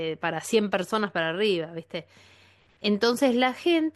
de para 100 personas para arriba, ¿viste? Entonces la gente